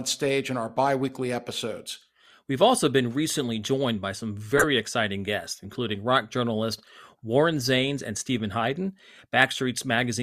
stage in our bi weekly episodes. We've also been recently joined by some very exciting guests, including rock journalist Warren Zanes and Steven Hyden, Backstreets Magazine